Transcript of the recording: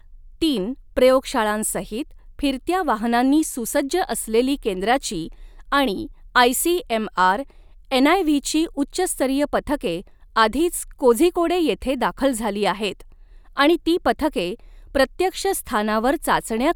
तीन प्रयोगशाळांसहित फिरत्या वाहनांनी सुसज्ज असलेली केंद्राची आणि आयसीएमआर एनआयव्हीची उच्च स्तरीय पथके आधीच कोझीकोडे येथे दाखल झाली आहेत आणि ती पथके प्रत्यक्ष स्थानावर चाचण्या